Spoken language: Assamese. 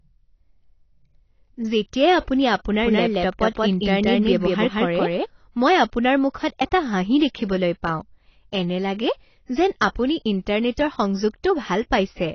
যেতিয়াই আপুনি আপোনাৰ লেপটপত ইণ্টাৰনেট ব্যৱহাৰ কৰে মই আপোনাৰ মুখত এটা হাঁহি দেখিবলৈ পাওঁ। এনে লাগে যেন আপুনি ইণ্টাৰনেটৰ সংযোগটো ভাল পাইছে!